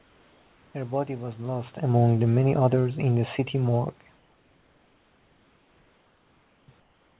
Her body was lost among the many others in the city morgue.